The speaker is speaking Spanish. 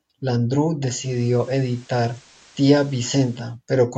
Landrú decidió editar Tía Vicenta pero con